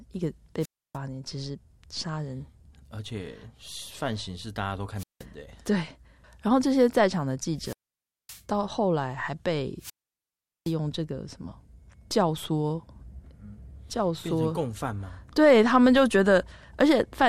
一个被八年，其实杀人，而且犯刑是大家都看的，对。然后这些在场的记到后来还被用这个什么教唆。教唆共犯吗？对他们就觉得，而且范